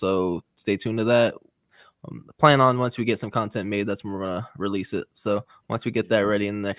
so stay tuned to that um, plan on once we get some content made that's when we're going to release it so once we get that ready in the next